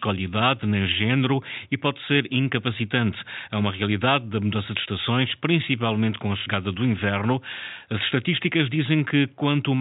escolhe idade nem género e pode ser incapacitante. É uma realidade da mudança de estações, principalmente com a chegada do inverno. As estatísticas dizem que quanto